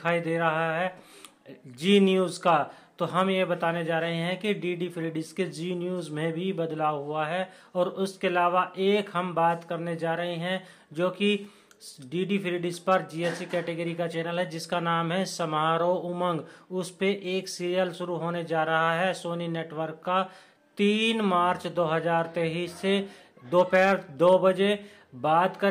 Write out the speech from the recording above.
दिखाई दे रहा है जी न्यूज़ का तो हम ये बताने जा रहे हैं कि डी डी फ्री डिस्क के जी न्यूज़ में भी बदलाव हुआ है और उसके अलावा एक हम बात करने जा रहे हैं जो कि डी डी फ्री डिस पर सी कैटेगरी का चैनल है जिसका नाम है समारोह उमंग उस पर एक सीरियल शुरू होने जा रहा है सोनी नेटवर्क का तीन मार्च 2023 से दोपहर दो बजे बात